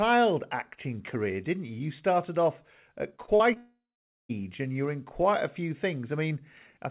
child acting career, didn't you? You started off at quite age, and you were in quite a few things. I mean, I